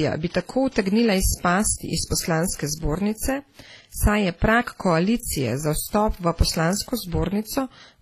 bi tako utegnila izpasti iz poslanske zbornice, saj je prag koalicije za vstop v poslansko zbornico